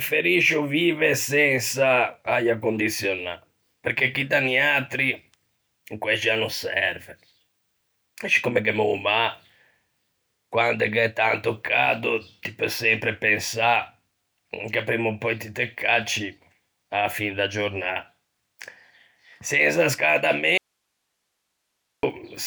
Preferiscio vive sensa äia condiçionâ perché chì da niatri quæxi à no serve, scicomme gh'emmo o mâ, quande gh'é tanto cado ti peu sempre pensâ che primma ò pöi ti te cacci, a-a fin da giornâ; sensa scädamento